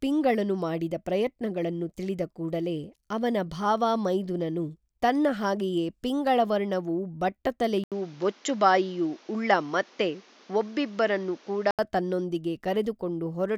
ಪಿಂಗಳನು ಮಾಡಿದ ಪ್ರಯತ್ನಗಳನ್ನು ತಿಳಿದ ಕೂಡಲೇ ಅವನ ಭಾವ ಮೈದುನನು ತನ್ನ ಹಾಗೇಯೇ ಪಿಂಗಳವರ್ಣವೂ ಬಟ್ಟತಲೆಯೂ ಬೊಚ್ಚು ಬಾಯಿಯೂ ಉಳ್ಳ ಮತ್ತೆ ಒಬ್ಬಿಬ್ಬರನ್ನು ಕೂಡಾ ತನ್ನೊಂದಿಗೆ ಕರೆದುಕೊಂಡು ಹೊರಟು